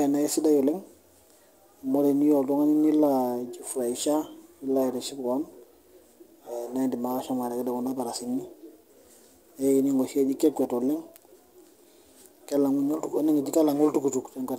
na aisidai oleng',amu teniyieu oltung'ani nilo aijifuraisha, nilo aitiship keon, na idim ake ashomo takedown kuna farasini, nekining' oshi eji kekuet oleng',kelang'u aning' eji kelang'u oltukutuk tenkwatata.